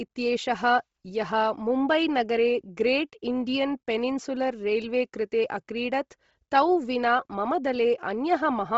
इत्येषः, यः मुम्बै नगरे ग्रेट् इण्डियन् पेनिन्सुलर् रेल्वे कृते अक्रीडत्, तौ विना मम दले अन्यः महान्